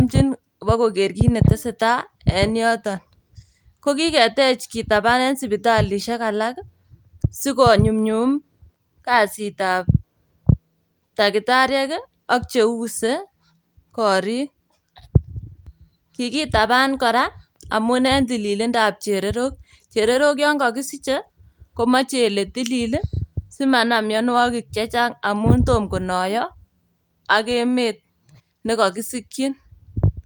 ibokoker kiit netesetai en yoton. Kokiketech kitaban en sipitalisiek alak ii sikonyunyum kazitab takitariek ii ak cheuse korik. Kikitaban kora amun en tililindap chererok, cherereok yon kokisiche komoche ile tilil ii simanam mionwogik chechang' amun tom ak emet nekokisikyin